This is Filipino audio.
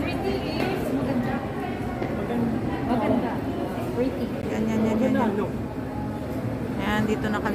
Pretty Maganda. Maganda. Pretty. Ganyan, ganyan, ganyan. Ayan, dito na kami